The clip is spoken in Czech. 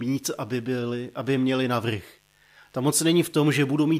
mít, aby, byli, aby měli navrh. Ta moc není v tom, že budou mít